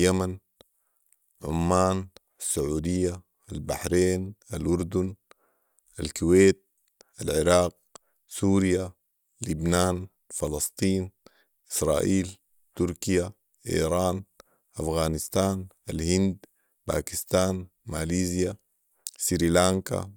،اليمن ،عمان ،السعوديه ،البحرين ،الاردن ،الكويت، العراق، سوريا ،لبنان ،فلسطين ،اسرائيل ،تركيا ،ايران ،افغانستان ،الهند ،باكستان ،ماليزيا ،سيريلانكا